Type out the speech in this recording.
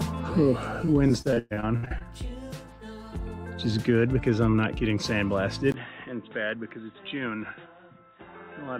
The winds died down, which is good because I'm not getting sandblasted, and it's bad because it's June. A lot of this